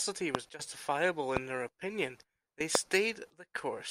was justifiable in their opinion, they stayed the course.